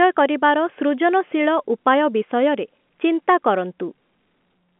କରିବାର ସୃଜନଶୀଳ ଉପାୟ ବିଷୟରେ ଚିନ୍ତା କରନ୍ତୁ ।